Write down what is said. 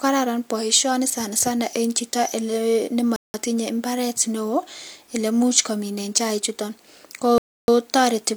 boisioni kora sana sana eng chitoo ne matinyei mbaret ne wooh ele muuch komiteen chaik chutoon ko taretii